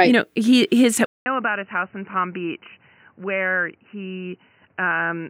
you know, he his we know about his house in Palm Beach where he um,